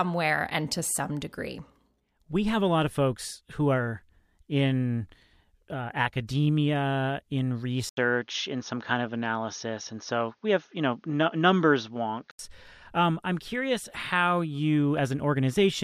somewhere and to some degree. We have a lot of folks who are in uh, academia, in research, in some kind of analysis. And so we have, you know, n- numbers wonks. Um, I'm curious how you, as an organization,